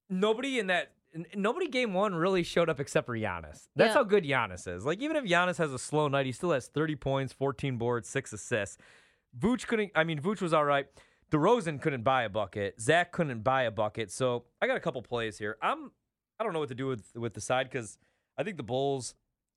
nobody in that, nobody game one really showed up except for Giannis. That's yeah. how good Giannis is. Like, even if Giannis has a slow night, he still has 30 points, 14 boards, six assists. Vooch couldn't, I mean, Vooch was all right. DeRozan couldn't buy a bucket. Zach couldn't buy a bucket. So I got a couple plays here. I'm, I don't know what to do with, with the side because I think the Bulls